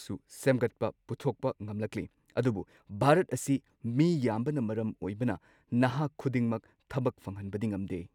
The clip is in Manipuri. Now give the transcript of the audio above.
ꯁꯦꯝꯒꯠꯄ ꯄꯨꯊꯣꯛꯄ ꯉꯝꯂꯛꯂꯤ ꯑꯗꯨꯕꯨ ꯚꯥꯔꯠ ꯑꯁꯤ ꯃꯤ ꯌꯥꯝꯕꯅ ꯃꯔꯝ ꯑꯣꯏꯕꯅ ꯅꯍꯥ ꯈꯨꯗꯤꯡꯃꯛ ꯊꯕꯛ ꯐꯪꯍꯟꯕꯗꯤ ꯉꯝꯗꯦ